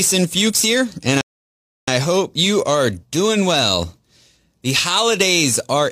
Jason Fuchs here, and I hope you are doing well. The holidays are